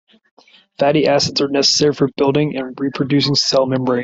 Fatty acids are necessary for building and reproducing cell membranes.